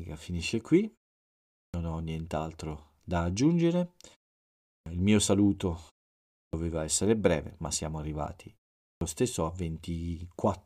finisce qui, non ho nient'altro da aggiungere. Eh, il mio saluto doveva essere breve, ma siamo arrivati lo stesso a 24